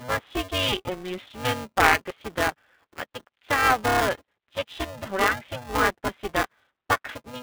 ꯃꯁꯤꯒꯤ amusement park ꯑꯁꯤꯗ ꯃꯇꯤꯛ ꯆꯥꯕ ꯆꯦꯛꯁꯤꯟ ꯊꯧꯔꯥꯡꯁꯤꯡ ꯋꯥꯠꯄ ꯑꯁꯤꯗ ꯄꯥꯈꯠꯅꯤꯡꯉꯥꯏ